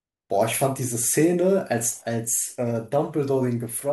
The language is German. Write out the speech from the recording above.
Boah, ich fand diese Szene, als, als äh, Dumbledore ihn gefragt